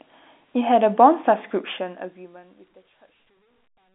IT had A Bond subscription agreement with the church to raise funds